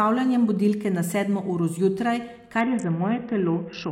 nastavljanjem budilke na sedmo uro zjutraj, kar je za moje telo šok.